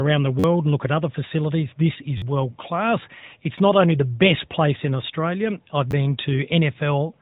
around the world and look at other facilities. This is world class. It's not only the best place in Australia, I've been to NFL